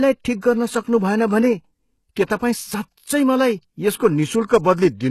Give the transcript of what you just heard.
ठिक गर्न सक्नुभएन भने के तपाईँ साँच्चै मलाई यसको निःशुल्क बदली